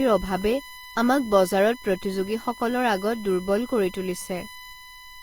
অভাৱে আমাক বজাৰত প্ৰতিযোগীসকলৰ আগত দুৰ্বল কৰি তুলিছে।